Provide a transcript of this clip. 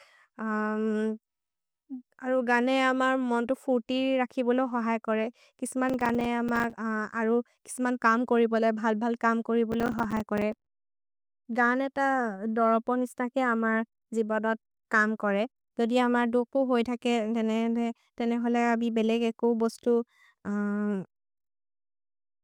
अरु गाने अम मोन्तु फुति रखि बोले होहए कोरे। किस्मन् गाने अम अरु किस्मन् कम् कोरि बोले, भल्-भल् कम् कोरि बोले होहए कोरे। गाने थ दोरपनिस्त के अम जिबदत् कम् कोरे। जोदि अम दोकु होइ थके, तेने होल अबि बेलेगेकु, बोस्तु